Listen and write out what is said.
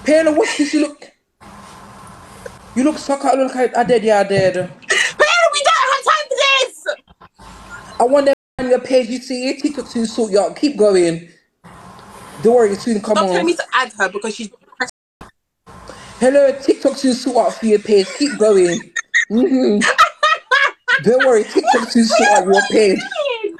Paella, what's this? You look. You look sucker. I look. I, I did. Yeah, I did. Paella, we don't have time for this. I want them ban your page. You see, it. TikTok to sort you out. Keep going. Dory soon come Stop on. tell me to add her because she's requested. Hello, TikTok soon sort out for your page. Keep going. mm-hmm. Don't worry, TikTok soon sort out your page.